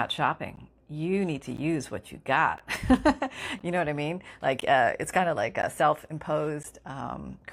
shopping. You need to use what you got. you know what I mean? Like, uh, it's kind of like a self imposed um,